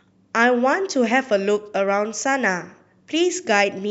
I want to have a look around Sanaa please guide me